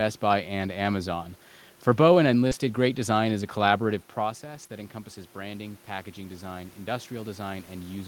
Best Buy, and Amazon. For Bowen, enlisted great design is a collaborative process that encompasses branding, packaging design, industrial design, and user